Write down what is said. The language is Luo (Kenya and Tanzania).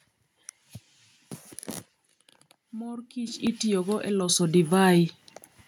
Mor kich itiyogo e loso divai.